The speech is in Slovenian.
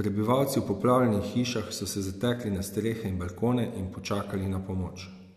Prebivalci v poplavljenih hišah so se zatekli na strehe in balkone in počakali na pomoč.